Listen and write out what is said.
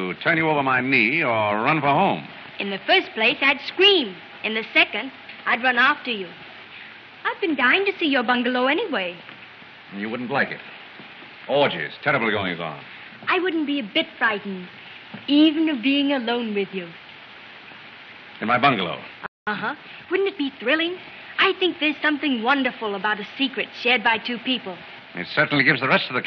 turn you over my knee or run for home. In the first place, I'd scream. In the second, I'd run after you. I've been dying to see your bungalow anyway. You wouldn't like it. Orgies, terrible goings on. I wouldn't be a bit frightened, even of being alone with you. In my bungalow? Uh huh. Wouldn't it be thrilling? I think there's something wonderful about a secret shared by two people. It certainly gives the rest of the